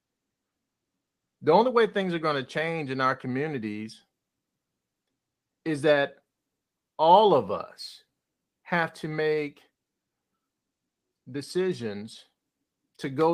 The only way things are going to change in our communities is that all of us have to make decisions to go